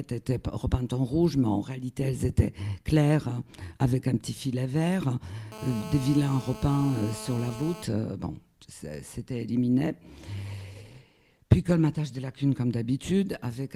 étaient repeintes en rouge, mais en réalité, elles étaient claires, euh, avec un petit filet vert. Euh, des vilains repeints sur la voûte, bon, c'était éliminé. Puis colmatage des lacunes comme d'habitude avec